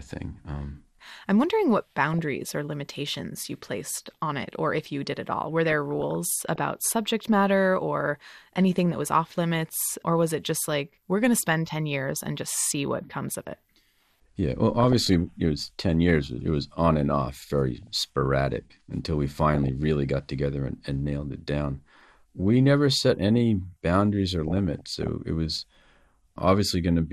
thing um, i'm wondering what boundaries or limitations you placed on it or if you did at all were there rules about subject matter or anything that was off limits or was it just like we're going to spend 10 years and just see what comes of it yeah well obviously it was 10 years it was on and off very sporadic until we finally really got together and, and nailed it down we never set any boundaries or limits so it was obviously going to